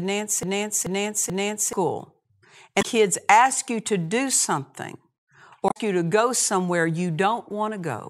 school kids ask you to do something or you to go somewhere you don't want to go,